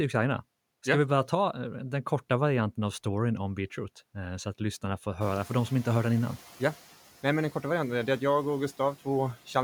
i Ukraina. Ska ja. vi bara ta den korta varianten av storyn om Beatroot så att lyssnarna får höra, för de som inte har hört den innan? Ja, Nej, men den korta varianten är att jag och Gustav, två